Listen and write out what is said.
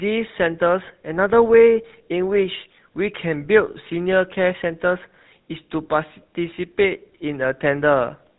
these centres another way in which we can build senior care centres is to in a tender